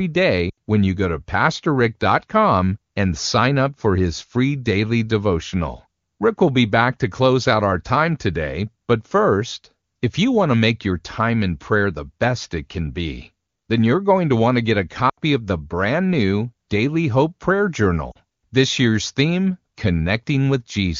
day when you go to PastorRick.com and sign up for his free daily devotional. Rick will be back to close out our time today, but first, if you want to make your time in prayer the best it can be, then you're going to want to get a copy of the brand new Daily Hope Prayer Journal. This year's theme Connecting with